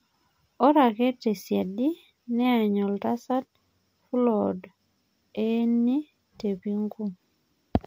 Ero ake tesiadi niany Oltasat fulod eeni tepinku